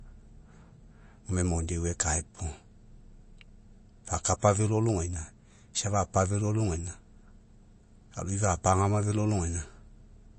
Gome moni evai ekae puo, fakapa velo alogaina, isa fapa velo alogaina, aloi fapagama velo alogaina.